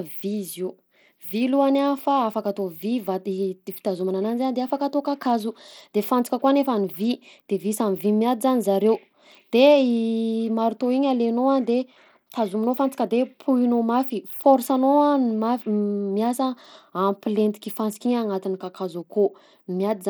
vy izy io, vy lohany a fa afaka vy vat- i- fitazomana ananjy a de afaka atao kakazo, de fantsika koa nefany vy, de vy samy vy miady zany zareo; de i marteau igny alainao a de tazominao fantsika de pohinao mafy, force anao a no maf- miasa hampilentik'i fantsika igny agnatin'ny kakazo akao; miady